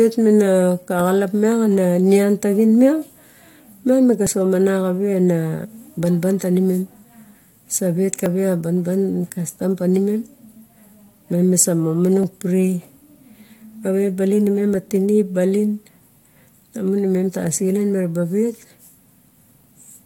vet mana xalap miang ana nian tagin miang me ga somana xave ana banban tanimem sa vet kave a banban kastam pa nimem ma me sa momonong pri. Kavei baling imem ma tinip baling bimun imem tasixinen mira ba vet.